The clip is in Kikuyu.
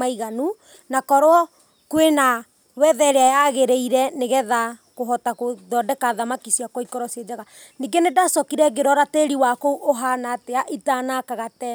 maiganu, na korwo kwĩna Weather ĩrĩa yagĩrĩire nĩgetha kũhota gũthondeka thamaki ciakwa ikorwo ciĩ njega, ningĩ nĩ ndacokire ngĩrora tĩri wa kou ũhana atĩa itanaka gatemu.